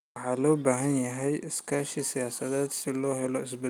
Waxaa loo baahan yahay iskaashi siyaasadeed si loo helo isbedel